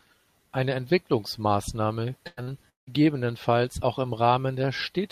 Eine Entwicklungsmaßnahme kann gegebenenfalls auch im Rahmen der